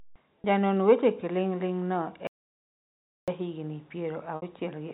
janon weche kiling'ling no jahigni piero auchiel gi